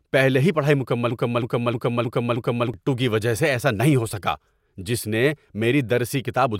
پہلے ہی پڑھائی مکمل نکھٹو کی وجہ سے ایسا نہیں ہوسکا جس نے میری درسی کتاب